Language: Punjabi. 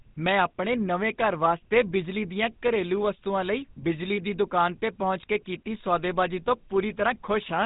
ਮੈਂ ਆਪਣੇ ਨਵੇਂ ਘਰ ਵਾਸਤੇ ਬਿਜਲੀ ਦੀਆਂ ਘਰੇਲੂ ਵਸਤੂਆਂ ਲਈ ਬਿਜਲੀ ਦੀ ਦੁਕਾਨ 'ਤੇ ਪਹੁੰਚ ਕੇ ਕੀਤੀ ਸੌਦੇਬਾਜ਼ੀ ਤੋਂ ਪੂਰੀ ਤਰ੍ਹਾਂ ਖੁਸ਼ ਹਾਂ।